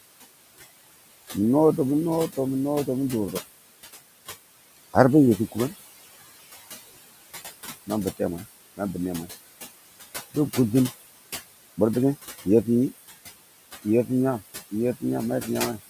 minɛtɔ minɛtɔ mɪ dʊrtin, bɛn yɛti kʊbang ma yimbʊ nɛ mwɛ ma yimbɔ tɛɛ mwɛ bɛ kuntʊ bwɔl bisshim bɛ yɛ tɪn yimɔ iɪng yetin yaam ma yɛtin yaam wɛ